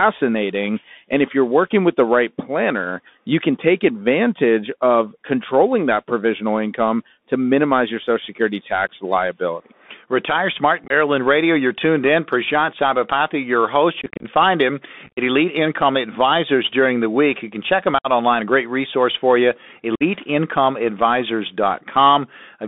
fascinating. And if you're working with the right planner, you can take advantage of controlling that provisional income to minimize your Social Security tax liability. Retire Smart Maryland Radio. You're tuned in. Prashant Sabapathy, your host. You can find him at Elite Income Advisors during the week. You can check him out online. A great resource for you. EliteIncomeAdvisors.com.